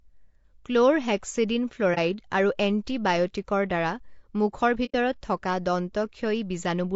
chlorhexidine fluoride আৰু এণ্টিবাইঅটিকৰ দ্বাৰা মুখৰ ভিতৰত থকা দন্তক্ষয়ী বীজাণুবোৰ